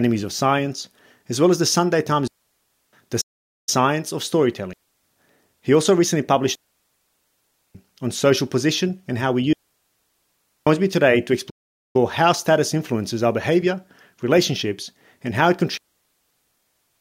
Enemies of Science, as well as the Sunday Times The Science of Storytelling. He also recently published on social position and how we use joins me today to explore how status influences our behavior, relationships, and how it contributes